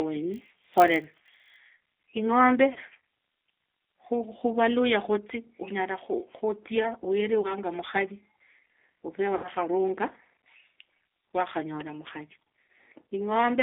shuwenyi khukhorere, ingombe khuvaluhya khaze inyala khuzia uhive wanga mukhali, uvee wakharunga, wakhanyola mukhali, ingombe